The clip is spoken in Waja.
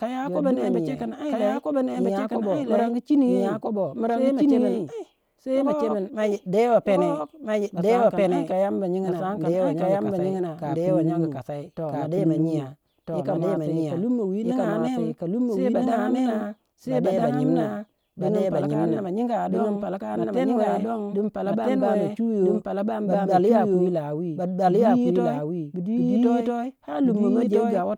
jor di mayinyei ka ya kobo ne ba che kin ooh lei inya koko mirangi chinyei sei ma ce min ai yoko ma- ya- dewe pene ba san kin an kai yamba nyini na in dewe nyangu kasai, ka pun lummo toh ma de ma nyiya yika muasi ka lummo wi ninga nem sei ba dangamna ba de ba nyimna dingin. Palaka amna ma nyiga don ma tenuwe din pala bam ba ma chuyo ba dwalya a pwi lawi bu dwi yitoi bu dwi yitoi